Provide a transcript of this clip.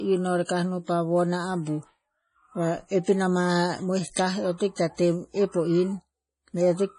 iuh no rakah no po von a ambuh. Pa epina ama pa epina moih tah eo to ita ep o en, me eo to ikta